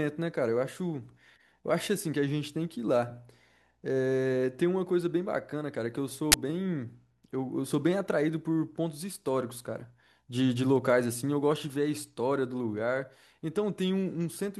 né, cara? Eu acho, eu acho assim que a gente tem que ir lá. É, tem uma coisa bem bacana, cara, que eu sou bem, eu, eu sou bem atraído por pontos históricos, cara, de, de locais assim. Eu gosto de ver a história do lugar. Então tem um, um centro